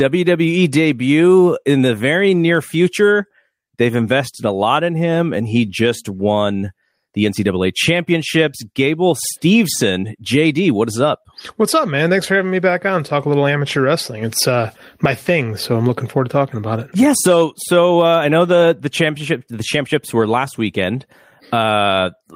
WWE debut in the very near future. They've invested a lot in him, and he just won the NCAA championships. Gable Steveson, JD, what is up? What's up, man? Thanks for having me back on. Talk a little amateur wrestling. It's uh, my thing, so I'm looking forward to talking about it. Yeah. So, so uh, I know the the championship the championships were last weekend. Uh,